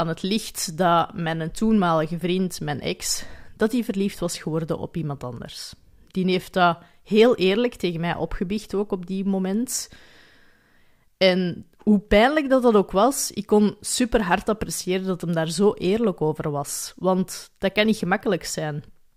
aan het licht dat mijn toenmalige vriend, mijn ex, dat hij verliefd was geworden op iemand anders. Die heeft dat heel eerlijk tegen mij opgebiecht, ook op die moment. En hoe pijnlijk dat dat ook was, ik kon super hard appreciëren dat hem daar zo eerlijk over was. Want dat kan niet gemakkelijk zijn.